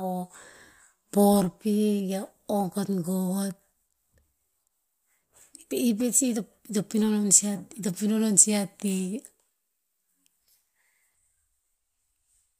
a por pi ge a o gotgot. Re i pet sih, i- ita pino non sih a ito pino non sih a ti